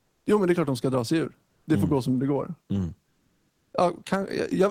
jo men det är klart de ska dra sig ur. Det får mm. gå som det går. Mm. Ja, kan, jag,